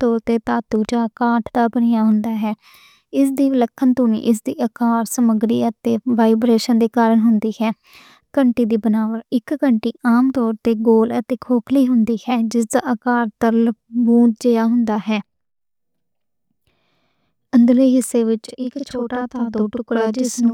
طور تے دھاتُو جا آکار دا بنیا ہوندا ہے۔ اس دی دھونی اس دے آکار، سمگری اتے کمپن دے کارن ہوندی ہے۔ گھنٹی دی بناوٹ وچ گھنٹی عام طور تے گول اتے کھوکھلی ہوندی ہے۔ جس دا آکار ترل مُجّھ جیا ہوندا ہے۔ اندرلے حصے وچ اک چھوٹا دھاتُو ٹکڑا جس نوں